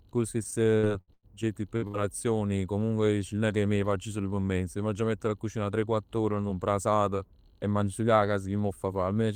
Cu stess, certe preparazioni comunque dici nun è che me facc sul p' me. Si m'aggia mettere a cucinà tre quatt ore nu brasat e magn sul ij 'a cas, dico chi m' 'o fa fa. Almeno